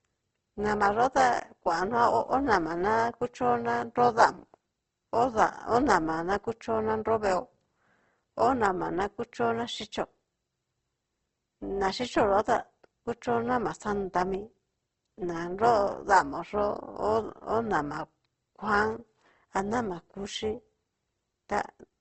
Nama yó ta kua hó ho nama na kuchó na nró namo, hó da honama na kucho na nró veeó, ho nama na kuchó na xhichío, naxhicho yó ta kucho nama xantami, na nro damo yó ho nama kuan a nama kuxhí, ta